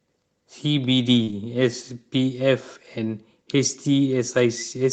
C B D S P F and H T S I S